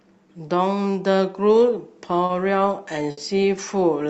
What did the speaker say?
Deodeok Gui Pulao and seafood